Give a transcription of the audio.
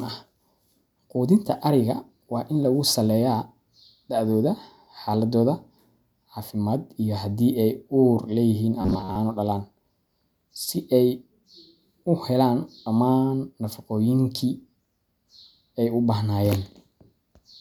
ah. Quudinta ariga waa in lagu saleeyaa da’dooda, xaaladooda caafimaad, iyo haddii ay uur leeyihiin ama caano dhalaan si ay u helaan dhammaan nafaqooyinkii ay u baahnaayeen.